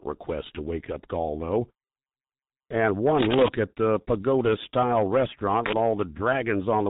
request a wake-up call, though. And one look at the pagoda-style restaurant with all the dragons on the